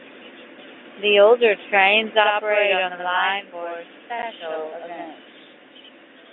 The older trains operate on the line for special events.